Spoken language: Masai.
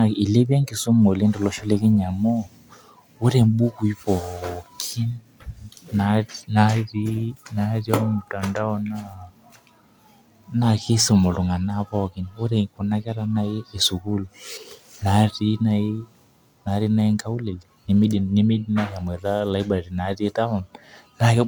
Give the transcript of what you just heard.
Nas ilepieki enkisuma oleng tolosho le Kenya amu, ore bukui pookin natii olmutandao naa kisumi iltunganak pookin. Ore Kuna kera esukuul natii nkaulele, neidim ashomoito library natii taon. naa